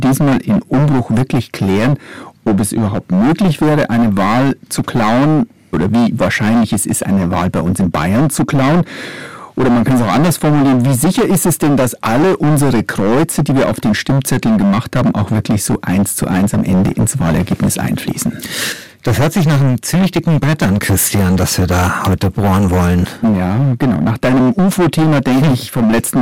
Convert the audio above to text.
diesmal in Umbruch wirklich klären, ob es überhaupt möglich wäre, eine Wahl zu klauen oder wie wahrscheinlich es ist, eine Wahl bei uns in Bayern zu klauen. Oder man kann es auch anders formulieren, wie sicher ist es denn, dass alle unsere Kreuze, die wir auf den Stimmzetteln gemacht haben, auch wirklich so eins zu eins am Ende ins Wahlergebnis einfließen? Das hört sich nach einem ziemlich dicken Brett an, Christian, das wir da heute bohren wollen. Ja, genau. Nach deinem UFO-Thema denke hm. ich, vom letzten